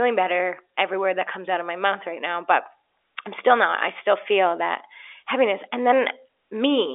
feeling better everywhere that comes out of my mouth right now but I'm still not. I still feel that heaviness. And then me